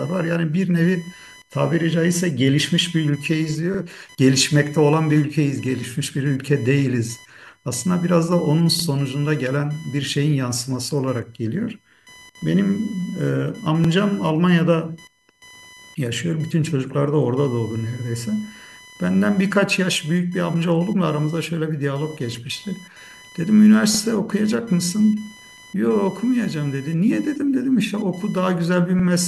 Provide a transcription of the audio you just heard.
var. Yani bir nevi tabiri caizse gelişmiş bir ülkeyiz diyor. Gelişmekte olan bir ülkeyiz, gelişmiş bir ülke değiliz. Aslında biraz da onun sonucunda gelen bir şeyin yansıması olarak geliyor. Benim e, amcam Almanya'da yaşıyor. Bütün çocuklar da orada doğdu neredeyse. Benden birkaç yaş büyük bir amca oğlumla aramızda şöyle bir diyalog geçmişti. Dedim üniversite okuyacak mısın? Yok okumayacağım dedi. Niye dedim dedim işte oku daha güzel bir meslek,